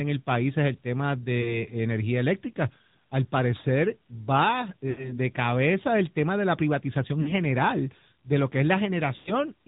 en el país es el tema de energía eléctrica. Al parecer va eh, de cabeza el tema de la privatización general de lo que es la generación